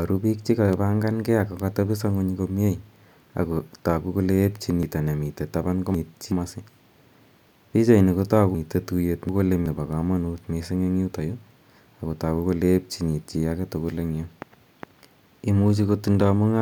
piik che kapanhangei ako katepisa ng'uny komye. Akontagu kole epchin iit chito nemitei tapan komasi. Pochaini kotaku kole mitei tuyet nepo kanut missing' eng' yutayu ako tagu kole epchin iit chi age tugul eng' yu. Imuchi kotindai